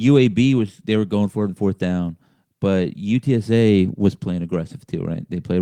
UAB was they were going for it in fourth down, but UTSA was playing aggressive too, right? They played